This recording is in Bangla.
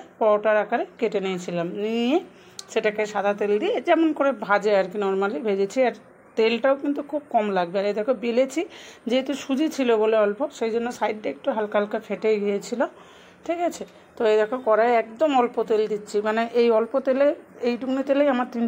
পরোটার আকারে কেটে নিয়েছিলাম নিয়ে সেটাকে সাদা তেল দিয়ে যেমন করে ভাজে আর কি নর্মালি ভেজেছি আর তেলটাও কিন্তু খুব কম লাগবে আর এই দেখো বেলেছি যেহেতু সুজি ছিল বলে অল্প সেই জন্য সাইডটা একটু হালকা হালকা ফেটে গিয়েছিলো ঠিক আছে তো এই দেখো কড়াই একদম অল্প তেল দিচ্ছি মানে এই অল্প তেলে এইটুকুনি তেলেই আমার তিন